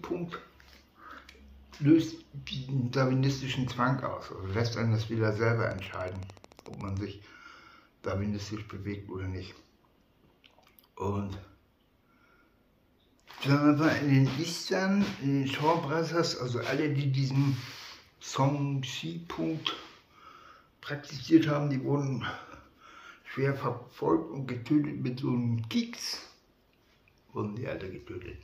punkt löst den darwinistischen Zwang aus und also lässt einen das wieder selber entscheiden, ob man sich darwinistisch bewegt oder nicht. Und wenn man in den Eastern, in den Shaw Brothers, also alle, die diesen Song-Si-Punkt praktiziert haben, die wurden schwer verfolgt und getötet mit so einem Kicks. Wurden die alle getötet.